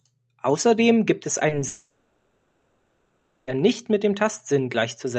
Außerdem gibt es einen nicht mit dem Tastsinn gleichzusetzen